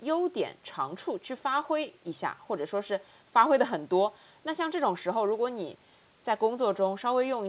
优点、长处去发挥一下，或者说是发挥的很多。那像这种时候，如果你在工作中稍微用一